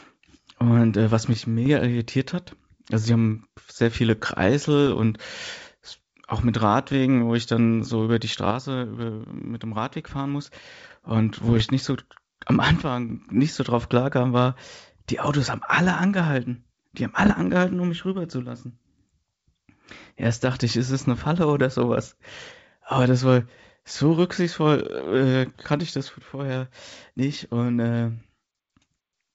Und äh, was mich mega irritiert hat, also sie haben sehr viele Kreisel und auch mit Radwegen, wo ich dann so über die Straße über, mit dem Radweg fahren muss und wo ich nicht so am Anfang nicht so drauf klar kam, war, die Autos haben alle angehalten. Die haben alle angehalten, um mich rüberzulassen. Erst dachte ich, ist es eine Falle oder sowas. Aber das war so rücksichtsvoll, äh, kannte ich das vorher nicht und äh,